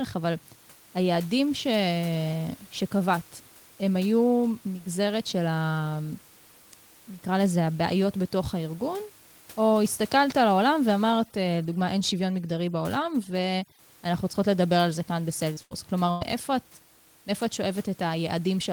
אבל היעדים ש... שקבעת, הם היו נגזרת של ה... נקרא לזה הבעיות בתוך הארגון, או הסתכלת על העולם ואמרת, אה, לדוגמה, אין שוויון מגדרי בעולם, ואנחנו צריכות לדבר על זה כאן בסיילספורס. כלומר, מאיפה את, מאיפה את שואבת את היעדים